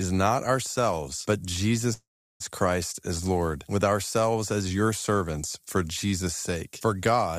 is not ourselves, but Jesus Christ as Lord, with ourselves as your servants for Jesus' sake. For God,